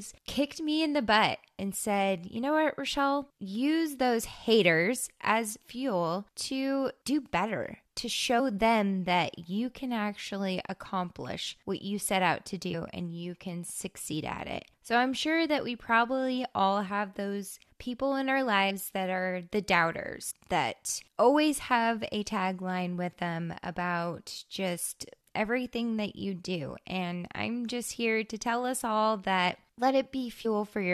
kicked me in the butt and said, you know what, Rochelle, use those haters as fuel to do better, to show them that you can actually accomplish what you set out to do and you can succeed at it. So I'm sure that we probably all have those people in our lives that are the doubters that always have a tagline with them about just everything that you do. And I'm just here to tell us all that let it be fuel for your